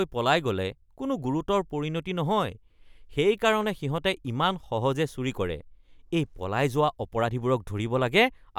লৈ পলাই গ'লে কোনো গুৰুতৰ পৰিণতি নহয়, সেইকাৰণে সিহঁতে ইমান সহজে চুৰি কৰে। এই পলাই যোৱা অপৰাধীবোৰক ধৰিব লাগে আৰু